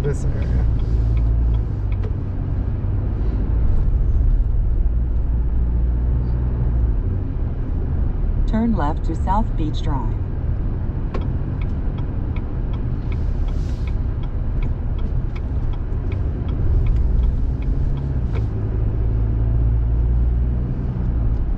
this area. Turn left to South Beach Drive.